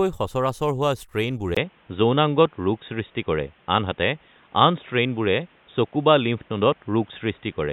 সচৰাচৰ হোৱা ষ্ট্ৰেইনবোৰে যৌনাংগত ৰোগ সৃষ্টি কৰে, আনহাতে আন ষ্ট্ৰেইনবোৰে চকু বা লিম্ফ নোডত ৰোগ সৃষ্টি কৰে।